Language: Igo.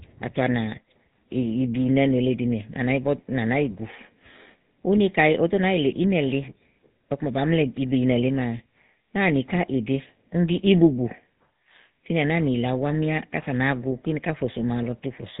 àtu anà ìbì ìnɛnù èle ku ɖìinè. úni à nàá ni bɔ̀tu úni à nàá yi gùu. úni kayi òó ɖo nàa yìlè ínɛ̀ lèe ɔku ma bàá mlɛɛ̀ ìbì ìnɛ̀ lèe maa, náàni ká ìɖe úni ɖí íbùbù kínì à nàa nì yìlè awu búá míá kása à nàáa gu kíni ká fò so màaɖu lɔ fò